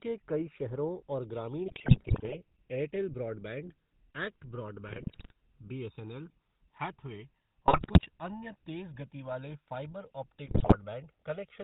के कई शहरों और ग्रामीण क्षेत्रों में Airtel broadband, ACT broadband, BSNL, Hathway और कुछ अन्य तेज़ गति वाले फ़ाइबर ऑप्टिक ब्रॉडबैंड कनेक्शन